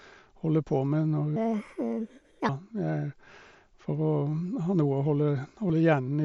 holde på med når ja jeg for å ha noe å holde holde hjernen i